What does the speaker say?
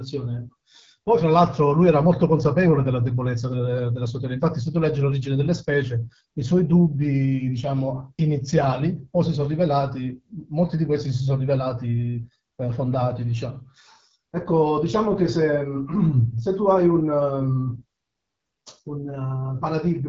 ecco. Poi, fra l'altro, lui era molto consapevole della debolezza delle- della sua teoria. Infatti, se tu leggi l'origine delle specie, i suoi dubbi, diciamo, iniziali, o si sono rivelati, molti di questi si sono rivelati eh, fondati, diciamo. Ecco, diciamo che se se tu hai un, ehm, un, eh, paradigma,